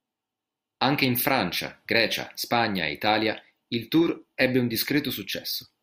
Anche in Francia, Grecia, Spagna e Italia il tour ebbe un discreto successo.